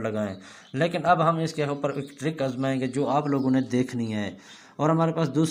लगाएं लेकिन अब हम इसके ऊपर एक ट्रिक आजमाएंगे जो आप लोगों ने देखनी है और हमारे पास